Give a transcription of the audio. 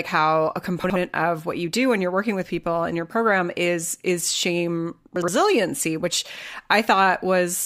how a component of what you do when you're working with people in your program is is shame resiliency, which I thought was